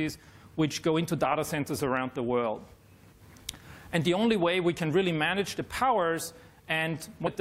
which go into data centers around the world. And the only way we can really manage the powers, and when at